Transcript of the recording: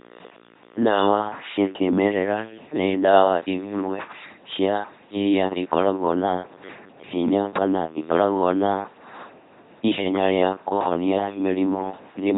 Ndawa cia kĩmererera ni ndawa imwe cia iria ikoragwo na hinya kana ikoragwo na ihenya rĩa kuhonia mĩrimũ thĩ~inĩ